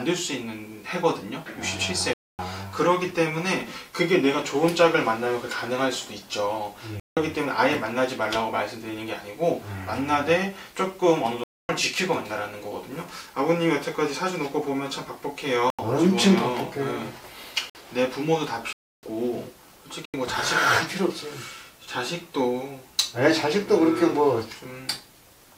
만들 수 있는 해거든요. 67세가. 아. 그러기 때문에 그게 내가 좋은 짝을 만나면 그 가능할 수도 있죠. 예. 그러기 때문에 아예 만나지 말라고 말씀드리는 게 아니고 음. 만나되 조금 어느 정도 선을 지키고 만나라는 거거든요. 아버님이 여태까지 사진 놓고 보면 참 박복해요. 엄청 박복해. 네. 내 부모도 다 필요 없고 솔직히 뭐 자식 다 아, 필요 없어요. 자식도 네, 자식도 그렇게 뭐 음, 좀, 음,